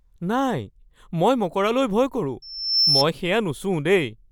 নাই! মই মকৰালৈ ভয় কৰোঁ। মই সেয়া নুচুওঁ দেই।